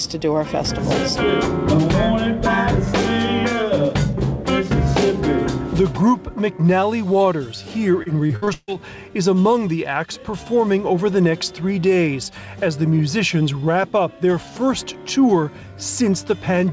to do our festivals. The group McNally Waters, here in rehearsal, is among the acts performing over the next three days as the musicians wrap up their first tour since the